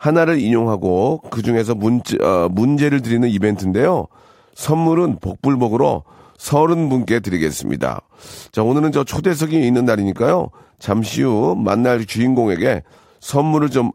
하나를 인용하고 그중에서 문제, 어, 문제를 드리는 이벤트인데요. 선물은 복불복으로 서른 분께 드리겠습니다. 자, 오늘은 저 초대석이 있는 날이니까요. 잠시 후 만날 주인공에게 선물을 좀